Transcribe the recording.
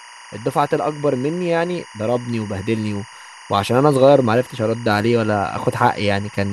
الدفعه الاكبر مني يعني ضربني وبهدلني و... وعشان انا صغير ما عرفتش ارد عليه ولا اخد حقي يعني كان